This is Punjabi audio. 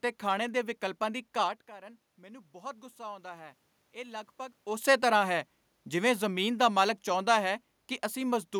ਅਤੇ ਖਾਣੇ ਦੇ ਵਿਕਲਪਾਂ ਦੀ ਘਾਟ ਕਾਰਨ ਮੈਨੂੰ ਬਹੁਤ ਗੁੱਸਾ ਆਉਂਦਾ ਹੈ। ਇਹ ਲਗਭਗ ਉਸੇ ਤਰ੍ਹਾਂ ਹੈ ਜਿਵੇਂ ਜ਼ਮੀਨ ਦਾ ਮਾਲਕ ਚਾਹੁੰਦਾ ਹੈ ਕਿ ਅਸੀਂ ਮਜ਼ਦੂਰ